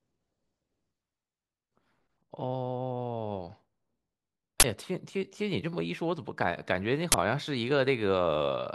哦。哎呀，听听听你这么一说，我怎么感感觉你好像是一个这个